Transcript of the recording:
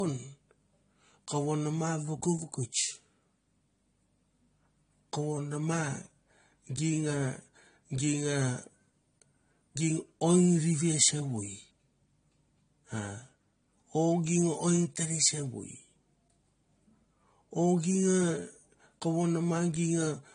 kovo mama vokovokoits kovo nama gi nnga gi nga ging oing rivi sevoi a o ging oing tere sevoi o gi nga kovo nama gi nga